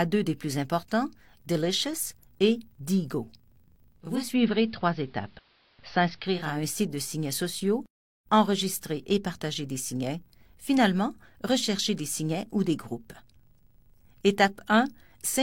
deux des plus importants, Delicious et Digo. Vous suivrez trois étapes. S'inscrire à un site de signets sociaux, enregistrer et partager des signets, finalement, rechercher des signets ou des groupes. Étape 1.